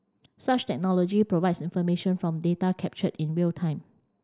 such technology provides information from data captured in real time